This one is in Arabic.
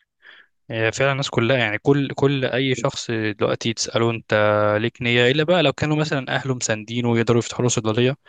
هي فعلا الناس كلها يعني كل كل اي شخص دلوقتي تساله انت ليك نيه الا بقى لو كانوا مثلا اهله مساندينه ويقدروا يفتحوا له صيدليه